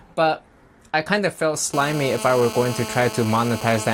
But I kind of felt slimy if I were going to try to monetize that